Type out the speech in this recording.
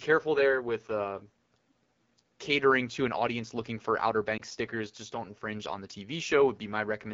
careful there with uh, catering to an audience looking for Outer Banks stickers. Just don't infringe on the TV show. Would be my